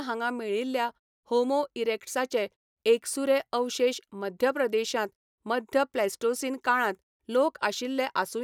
हांगा मेळिल्ल्या होमो इरेक्टसाचे एकसुरे अवशेश मध्यप्रदेशांत मध्य प्लेस्टोसीन काळांत लोक आशिल्ले आसूं